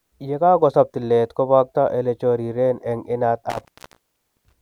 Yekakosob tileet koboktoo elechoriren eng' inat